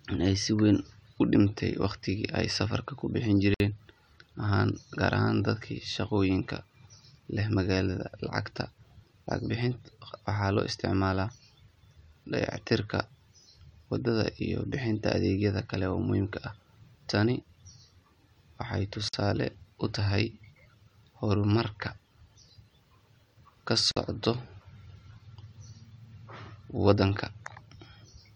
si weyn u dhimtay waqtigii ay safarka ku bixi jireen gaar ahaan dadka shaqooyinka ku leh magaalada. Lacagta laga qaado waxaa loo isticmaalaa dayactirka waddada iyo bixinta adeegyo kale oo muhiim ah. Tani waxay tusaale u tahay horumarka ka socda waddanka.